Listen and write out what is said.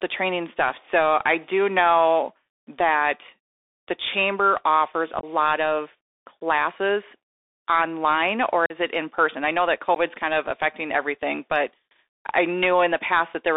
the training stuff. So I do know that the chamber offers a lot of classes online or is it in person? I know that COVID's kind of affecting everything, but I knew in the past that there